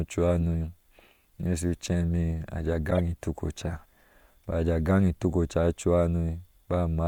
ocuhano ishi uceme a jee a gaŋi tɔkoca bak a fee gaŋ tuis ocu wahano wee aaal